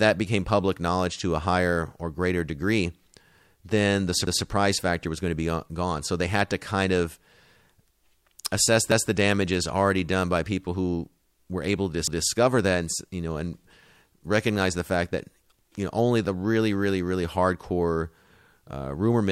that became public knowledge to a higher or greater degree, then the surprise factor was going to be gone. So they had to kind of assess the damages already done by people who were able to discover that, and, you know, and recognize the fact that you know only the really, really, really hardcore uh, rumor